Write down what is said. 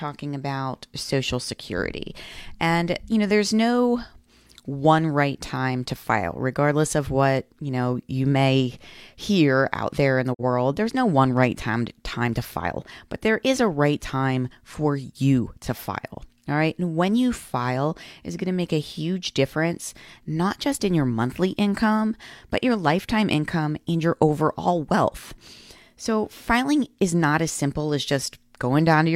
talking about social security. And, you know, there's no one right time to file regardless of what you know you may hear out there in the world there's no one right time to, time to file but there is a right time for you to file all right and when you file is going to make a huge difference not just in your monthly income but your lifetime income and your overall wealth so filing is not as simple as just going down to